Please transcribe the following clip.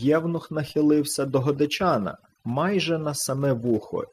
Євнух нахилився до Годечана майже на саме вухо,